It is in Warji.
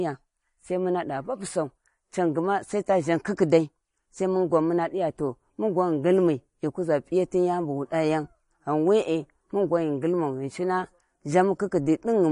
sai mun da babusau cag ma sai ta zha kikkida mun gwan ghi ngilmi ghi kuza p`iyati yani buwu dayan ghan wee mun gwan ghi ngilmau ghishina, zhanun kikkidi dinghuma